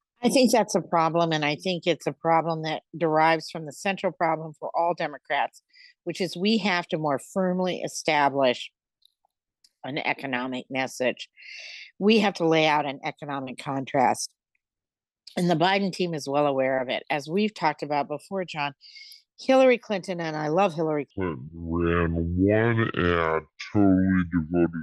I think that's a problem, and I think it's a problem that derives from the central problem for all Democrats, which is we have to more firmly establish an economic message. We have to lay out an economic contrast. And the Biden team is well aware of it. As we've talked about before, John, Hillary Clinton, and I love Hillary Clinton, ran one ad totally devoted